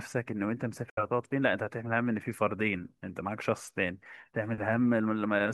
نفسك انه انت مسافر هتقعد فين لا انت هتحمل هم ان في فردين انت معاك شخص تاني تحمل هم الم-